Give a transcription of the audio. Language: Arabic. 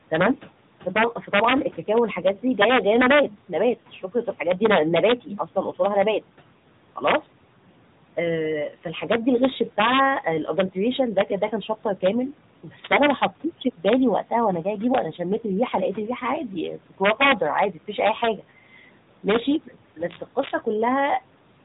تمام فطب- فطبعا الكاكاو والحاجات دي جايه جايه نبات نبات الشوكولاته والحاجات دي ن- نباتي اصلا اصولها نبات خلاص آه، فالحاجات دي الغش بتاع الادلتريشن ده ك- ده كان شابتر كامل بس انا ما حطيتش في بالي وقتها وانا جايه اجيبه انا شميت الريحه لقيت الريحه عادي كوكو باودر عادي مفيش اي حاجه ماشي بس القصه كلها